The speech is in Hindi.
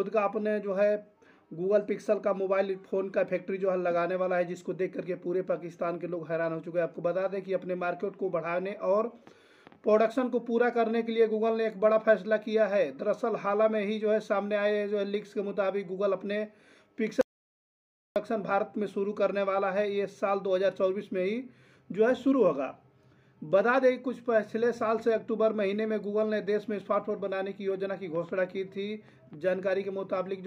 खुद का अपने जो है गूगल पिक्सल का मोबाइल फ़ोन का फैक्ट्री जो है लगाने वाला है जिसको देख करके पूरे पाकिस्तान के लोग हैरान हो चुके हैं आपको बता दें कि अपने मार्केट को बढ़ाने और प्रोडक्शन को पूरा करने के लिए गूगल ने एक बड़ा फैसला किया है दरअसल हाल में ही जो है सामने आए जो है लीक्स के मुताबिक गूगल अपने पिक्सल प्रोडक्शन भारत में शुरू करने वाला है ये साल 2024 में ही जो है शुरू होगा बता दें कुछ पिछले साल से अक्टूबर महीने में गूगल ने देश में स्मार्टफोन बनाने की योजना की घोषणा की थी जानकारी के मुताबिक